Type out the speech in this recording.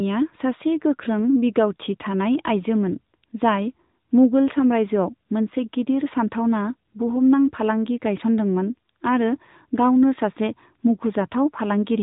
सासे गोख्रों बिगावथि थानाय आइजोमोन, जाय मुगल साम्रायजोआव मोनसे गिदिर सानथावना बुहुमनां फालांगि गायसन्दोंमोन आरो गावनो सासे मुंखजाथाव फालांगिरिमोन।